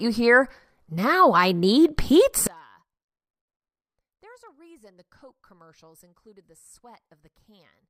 you hear, Now I need pizza. There's a reason the Coke commercials included the sweat of the can,